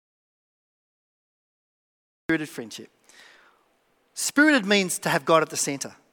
spirited friendship? Spirited means to have God at the center.